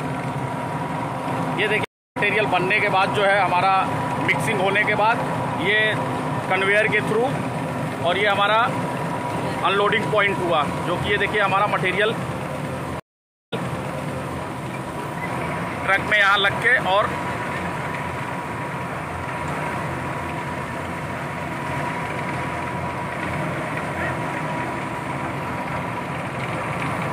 ये देखिए मटेरियल बनने के बाद जो है हमारा मिक्सिंग होने के बाद ये कन्वेयर के थ्रू और ये हमारा अनलोडिंग पॉइंट हुआ जो कि ये देखिए हमारा मटेरियल ट्रक में यहाँ लग के और